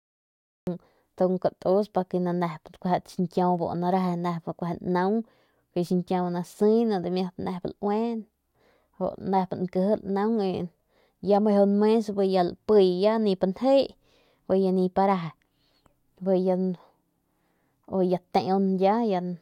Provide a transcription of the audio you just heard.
tung katus pa ke nu njiy xiñkiau ni reje nep naung biu xiñkiau ni si ni meje nep laue ya meju nmes bi ya lapiy nip njiy ya teun